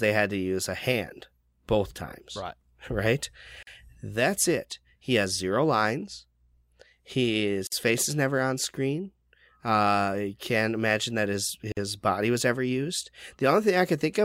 they had to use a hand both times. Right. Right? That's it. He has zero lines. His face is never on screen. Uh, can't imagine that his, his body was ever used. The only thing I could think of